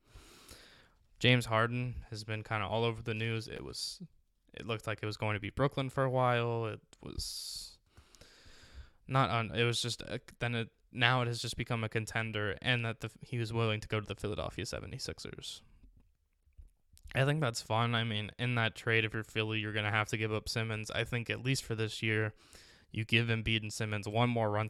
James Harden has been kind of all over the news. It was, it looked like it was going to be Brooklyn for a while. It was not on. It was just uh, then it now it has just become a contender and that the, he was willing to go to the Philadelphia 76ers. I think that's fun. I mean, in that trade, if you're Philly, you're going to have to give up Simmons. I think at least for this year, you give Embiid and Simmons one more run